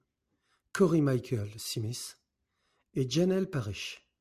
Cory Michael Smith et Janel Parrish.